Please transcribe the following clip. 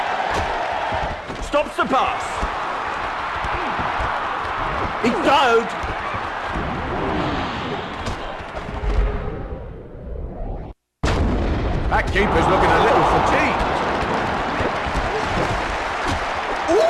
match. Stops the pass. It's Dode. That keeper's looking